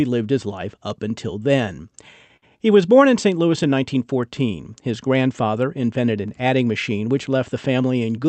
lived his life up until then. He was born in St. Louis in 1914. His grandfather invented an adding machine which left the family in good